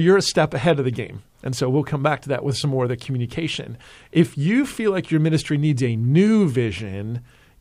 you're a step ahead of the game. And so we'll come back to that with some more of the communication. If you feel like your ministry needs a new vision,